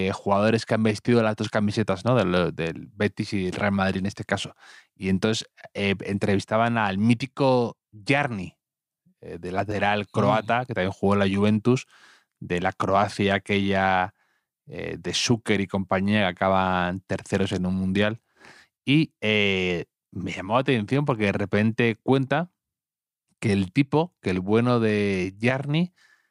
jugadores que han vestido las dos camisetas, ¿no? Del, Betis y Real Madrid en este caso. Y entonces eh, entrevistaban al mítico Jarni, eh, de lateral mm. croata, que también jugó en la Juventus, de la Croacia aquella eh, de Zucker y compañía, que acaban terceros en un mundial. Y me llamó la atención porque de repente cuenta que el tipo, que el bueno de Jarni,